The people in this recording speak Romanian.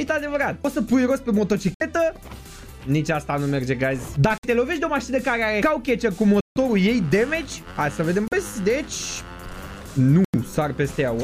Mit adevărat. Poți să pui rost pe motocicletă. Nici asta nu merge, guys. Dacă te lovești de o mașină care are cow catcher cu motorul ei damage, hai să vedem, boys. Deci, nu, sar peste ea.